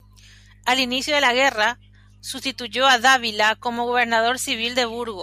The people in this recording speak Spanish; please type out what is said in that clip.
Al inicio de la guerra, sustituyó a Dávila como Gobernador Civil de Burgos.